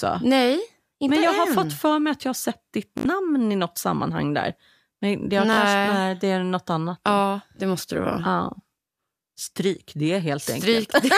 också? Nej. Inte men jag än. har fått för mig att jag har sett ditt namn i något sammanhang där. Men det, jag nej. Kanske, nej, det är något annat. Då. Ja, det måste det vara. Ja. Stryk det helt Stryk enkelt. Det.